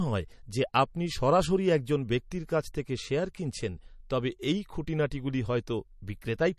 হয় যে আপনি সরাসরি একজন ব্যক্তির কাছ থেকে শেয়ার কিনছেন, তবে এই খুঁটিনাটিগুলি হয়তো বিক্রেতাই